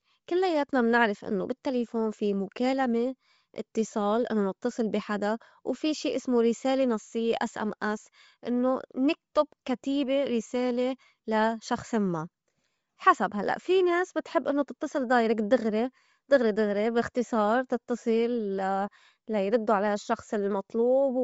كلّياتنا منعرف إنّو بالتّليفون في مُكالمة إتصال إنّو نتّصل بي حدا وفي شي إسمو رسالة نصيّة sms إنّو نكتُب كتيبة رِسالة لا شخصاً ما، حسب هلّأ في ناس بتحب إنّو تتصل direct دغري- دغري- دغري بي إختصار تتّصل لا- لا يردّو عليا الشّخص المطلوب